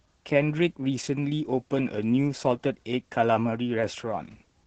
Kendrick recently opened a new Salted Egg Calamari restaurant